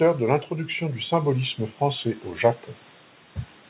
de l'introduction du symbolisme français au Japon.